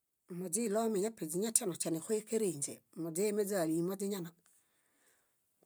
Moźiɭomiñapi źiñatianotia nixo ékereinźe, moźemeźa ólio moźiñana.